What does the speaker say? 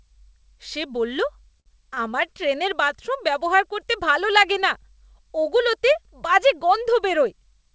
সে বলল, আমার ট্রেনের বাথরুম ব্যবহার করতে ভালো লাগে না, "ওগুলোতে বাজে গন্ধ বেরোয়।"